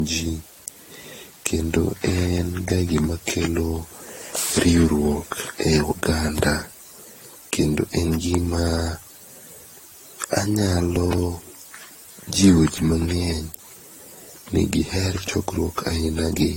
jii kendo en ga gima kelo riuruok e oganda kendo en gima anyalo jiwo jii mang'eny ni giher chokruok ainagi